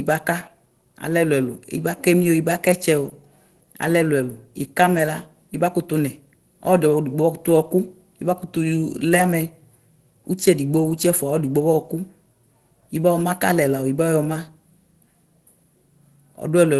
ibaka ɛtsɛo alɛ ɛlʋ ɛlʋ ika amɛla ʋtsi edigboʋ ʋtsi ɛfʋa ɔdigbʋ bɔkʋ ibɔma kalɛlao ibayɔma ɔdʋ ɛlʋ